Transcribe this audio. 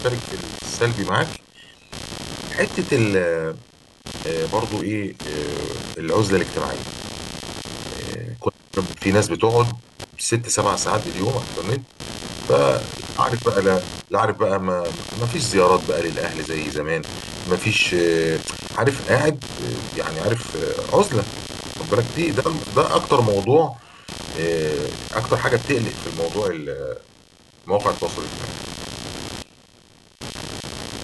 في السلبي معاك حته ال- آه، برضو ايه آه، العزله الاجتماعيه آه، كنت في ناس بتقعد ست سبع ساعات باليوم على الانترنت فعارف بقى لا لا عارف بقى ما ما فيش زيارات بقى للاهل زي زمان ما فيش آه، عارف قاعد آه، يعني عارف آه، عزله خد بالك دي ده ده اكتر موضوع آه، اكتر حاجه بتقلق في الموضوع ال- مواقع التواصل الاجتماعي